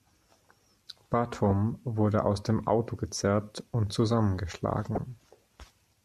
Batom wurde aus dem Auto gezerrt und zusammengeschlagen.